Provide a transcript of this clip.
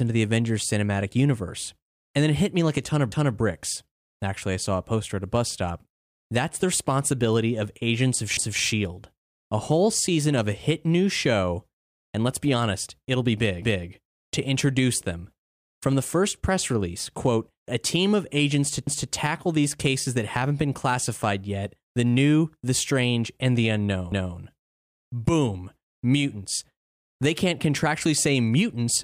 into the Avengers cinematic universe. And then it hit me like a ton of bricks. Actually, I saw a poster at a bus stop. That's the responsibility of Agents of S.H.I.E.L.D. A whole season of a hit new show, and let's be honest, it'll be big, to introduce them. From the first press release, quote, a team of agents to tackle these cases that haven't been classified yet the new, the strange, and the unknown. Boom, mutants. They can't contractually say mutants